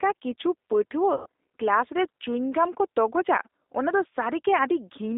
ᱞᱮᱠᱟ ᱠᱤᱪᱷᱩ ᱯᱟᱹᱴᱷᱩᱣᱟᱹ ᱠᱞᱟᱥ ᱨᱮ ᱪᱩᱭᱤᱝ ᱜᱟᱢ ᱠᱚ ᱛᱚᱜᱚᱡᱟ ᱚᱱᱟ ᱫᱚ ᱥᱟᱹᱨᱤᱜᱮ ᱟᱹᱰᱤ ᱜᱷᱤᱱᱟᱱ